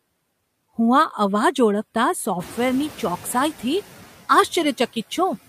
હું આ અવાજ ઓળખતા સોફ્ટવેરની ચોકસાઈથી આશ્ચર્યચકિત છું.